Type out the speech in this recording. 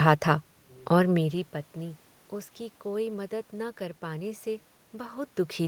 रहा था और मेरी पत्नी उसकी कोई मदद न कर पाने से बहुत दुखी